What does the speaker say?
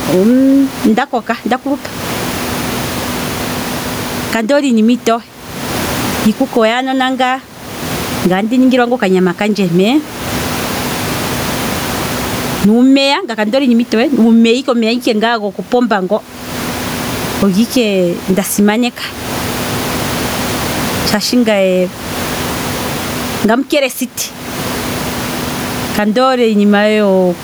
dhiya payife onda koka, iikuki oyaanona ngaa, ngaye andi ningilwa ngaa okanyama kandje mpee, nuumeya, omeya ike ngaa goko pomba ngo, ogo ike nda zimaneka, shaashi ngaye omukelesiti, kandi hole iinima.